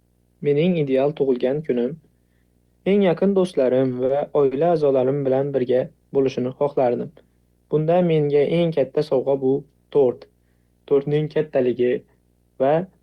Mening ideal tug'ilgan kunim eng yaqin do'stlarim va oila a'zolarim bilan bo'lishini hohlardim. Bunda menga eng katta sovg'a bu "To'rt". To'rtning kattaligi va